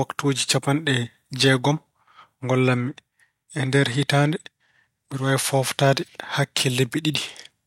waktuuji capanɗe jeegom ngollami. E nder hitaande, mbeɗa waawi fooftaade hakke lebbi ɗiɗi.